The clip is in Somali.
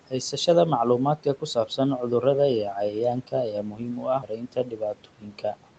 Haysashada macluumaadka ku saabsan cudurrada iyo cayayaanka ayaa muhiim u ah maaraynta dhibaatooyinka.